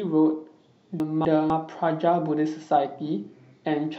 Road The Mahaprajna Buddhist Society and